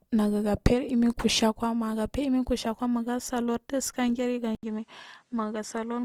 nagu gafe imi kushukwa mmagafe imi kushukwa maga salonɗ sasika gre gangimai maga salond